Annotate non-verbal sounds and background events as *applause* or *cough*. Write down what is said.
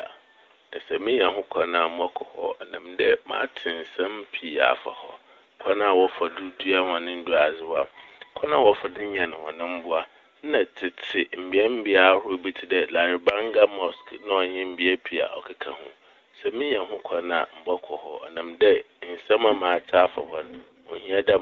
Na sɛ minya ho kwan mɔkɔ hɔ osiandɛ matsee nsɛm pii afa hɔ. Kwan a wɔfa do dua hɔn nduadzewa, kwan a wɔfa do nyan hɔn mbowa na tsetse mbeabea ahorow bi tse dɛ Larabanga "Mosque" *noise* na ɔnye mbea pii a ɔkeka ho. Sɛ minya ho kwan a mobɔkɔ hɔ ɔnam dɛ nsɛm a matse afa hɔ n' ohia dɛ